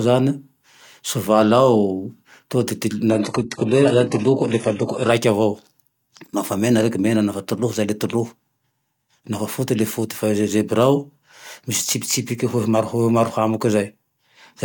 zane, soavaly ao ty- ty kolerany zane na ty lokony raiky avao, lafa mena reke mena, lafa toloho zay le toloho, naho foty le foty. Fa zebra ao misy tsipitsikipy hoe maro hamoky zay,